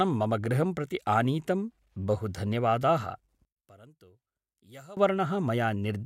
मम गृहं प्रति आनीतं बहु धन्यवादाः परन्तु यः वर्णः मया